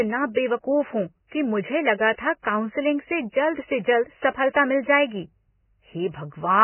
इतना बेवकूफ़ हूँ कि मुझे लगा था काउंसलिंग से जल्द से जल्द सफ़लता मिल जाएगी। हे भगवान!